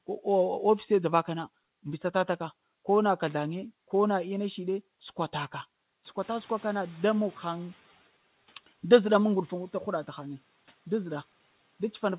ko oh offise dzavaka na, mbitsa-ta-ta ka, ko na kazlaŋe, ko na ina shide tsəekwa-ta-ka tsəekwa-ta-tsəe-kwa ka na da mog haŋ da zəɗa mun ŋguduf ŋ huɗa ta haŋa da zəɗa da t'əfa ɗaf